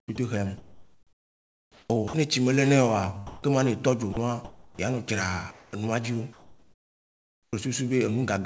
tetohea me. O ne etsi me lenɛa, ke ma ne etɔ dzo nua ya nɔ dzira enua dzi ɖo kple susu be enu